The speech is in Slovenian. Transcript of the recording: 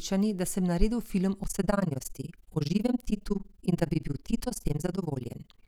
prepričani, da sem naredil film o sedanjosti, o živem Titu, in da bi bil Tito s tem zadovoljen.